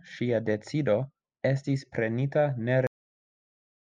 ŝia decido estis prenita